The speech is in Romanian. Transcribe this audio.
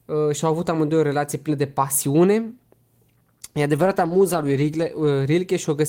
uh, și au avut amândoi o relație plină de pasiune. E adevărata muza lui Rilke și o